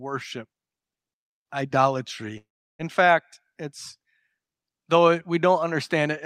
worship idolatry. In fact, it's though we don't understand it